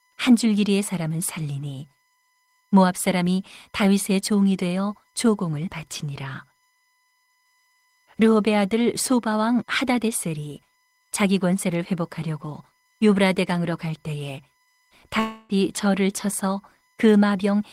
한 줄 길이의 사람은 살리니 모압 사람이 다윗의 종이 되어 조공을 바치니라. 르호베 아들 소바왕 하다데셀이 자기 권세를 회복하려고 유브라데 강으로 갈 때에 다윗이 절을 쳐서 그 마병